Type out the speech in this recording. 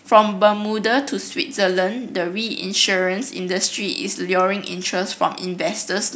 from Bermuda to Switzerland the reinsurance industry is luring interest from investors